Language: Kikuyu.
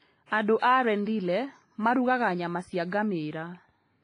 Andũ a Rendille marugaga nyama cia ngamĩĩra.